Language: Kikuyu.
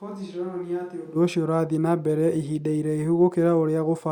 riboti cionanagia atĩ ũndũ ũcio nĩ ũrathiĩ na mbere ihinda iraihu gũkĩra ũrĩa